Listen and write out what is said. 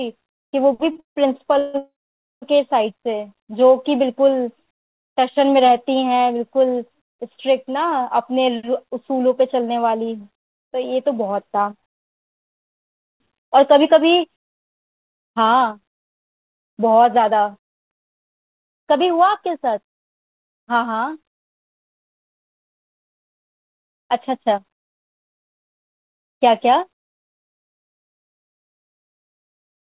कि वो भी प्रिंसिपल के साइड से जो कि बिल्कुल टशन में रहती हैं बिल्कुल स्ट्रिक्ट ना अपने रू- उसूलों पे चलने वाली तो ये तो बहुत था और कभी कभी हाँ बहुत ज्यादा कभी हुआ आपके साथ हाँ हाँ अच्छा अच्छा क्या क्या